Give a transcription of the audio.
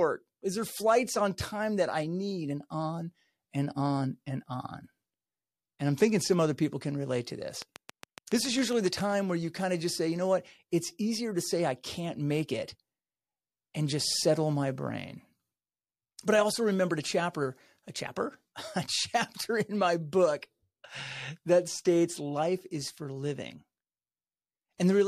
Is there flights on time that I need? And on and on and on. And I'm thinking some other people can relate to this. This is usually the time where you kind of just say, you know what? It's easier to say I can't make it and just settle my brain. But I also remembered a chapter, a chapter, a chapter in my book that states life is for living and the